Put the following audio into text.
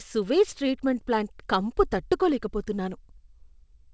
Sewage treatment plant కంపు తట్టుకోలేకపోతున్నాను.